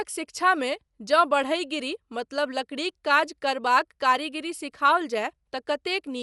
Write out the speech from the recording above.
शिक्षामे जँ बढ़ईगिरी मतलब लकड़ीक काज करबाक कारीगारी सिखाओल जाय तँ कतेक नीक